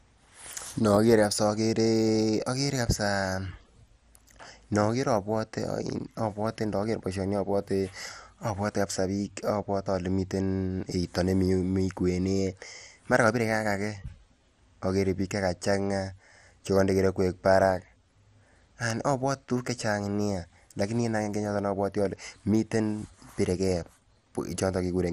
Nager kabisa agere, agere kabisa noger abwate ,ndager boisyoni abwate kabisa bik, abwate ale miten eita nemi kwenet, mara kabireken ak ake, agere bik chekachanga chekande kirokwek barak, abwate tukuk chechang nia, lakini kit akenge nabwate ale miten chebireken choton chekikuren